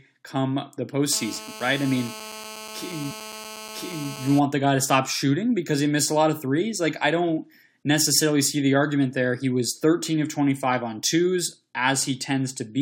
come the postseason, right? I mean, you want the guy to stop shooting because he missed a lot of threes? Like, I don't necessarily see the argument there. He was 13 of 25 on twos, as he tends to be,